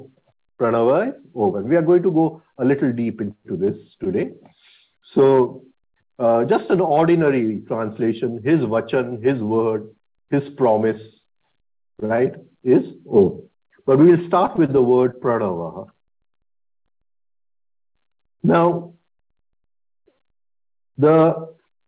pranava is over. Oh, we are going to go a little deep into this today. So, uh, just an ordinary translation, his vachan, his word, his promise, right, is om. Oh, but we will start with the word pranava. Now, the